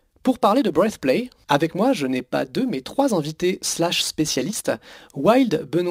Pour parler de Breathplay, avec moi, je n'ai pas deux, mais trois invités slash spécialistes. Wild, Benoît